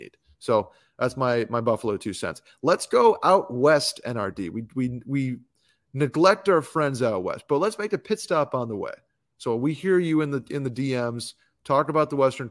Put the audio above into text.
need. So that's my my Buffalo two cents. Let's go out west, NRD. We we we neglect our friends out west, but let's make a pit stop on the way. So we hear you in the in the DMs talk about the Western